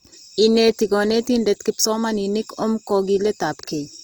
Ineti konetinde kipsomaninik om kokiletapkei.